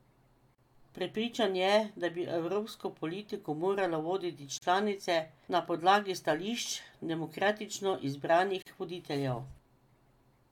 Prepričan je, da bi evropsko politiko morale voditi članice na podlagi stališč demokratično izbranih voditeljev.